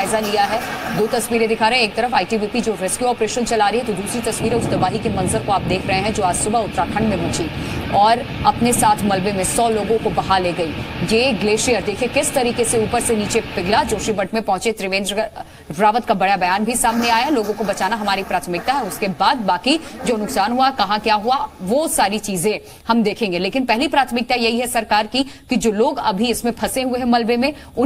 जायजा लिया है दो तस्वीरें दिखा रहे हैं एक तरफ आईटीबीपी जो रेस्क्यू ऑपरेशन चला रही है तो दूसरी तस्वीर है उस तबाही के मंजर को आप देख रहे हैं जो आज सुबह उत्तराखंड में पहुंची और अपने साथ मलबे में सौ लोगों को बहा ले गई ये ग्लेशियर देखिए किस तरीके से ऊपर से नीचे पिघला जोशीमठ में पहुंचे त्रिवेंद्र रावत का बड़ा बयान भी सामने आया लोगों को बचाना हमारी प्राथमिकता है उसके बाद बाकी जो नुकसान हुआ कहा क्या हुआ वो सारी चीजें हम देखेंगे लेकिन पहली प्राथमिकता यही है सरकार की कि जो लोग अभी इसमें फंसे हुए हैं मलबे में